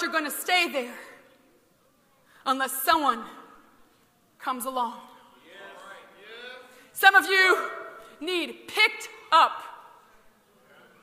You're going to stay there unless someone comes along. Some of you need picked up